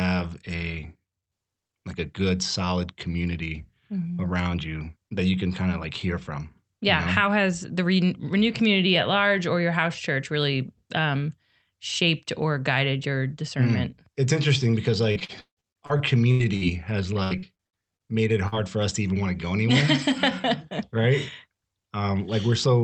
have a like a good solid community mm-hmm. around you that you can kind of like hear from. Yeah. You know? How has the re- renew community at large or your house church really um, shaped or guided your mm. discernment? Mm. It's interesting because like our community has like made it hard for us to even want to go anywhere, right? Um, like we're so